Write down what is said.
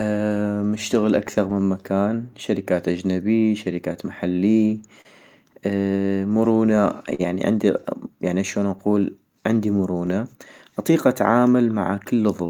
مشتغل اكثغ من مكان، شركات اجنبيي شركات محليي، مرونة- يعني اشون نقول عندي مرونة. - اطيق اتعامل مع كل